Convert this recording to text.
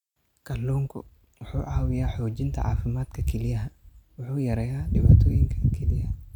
Kalluunku wuxuu caawiyaa xoojinta caafimaadka kelyaha wuxuuna yareeyaa dhibaatooyinka kelyaha.